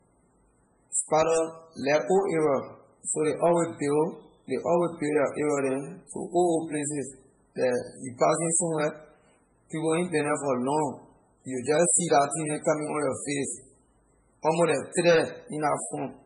spider like old area so ley always build ley always build la area neh to old old places like you passing somewhere people ain’t been the for long you will just see la thing neh coming on your face almost like thread in la form